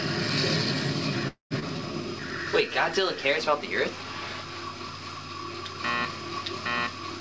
Wait, Godzilla cares about the Earth?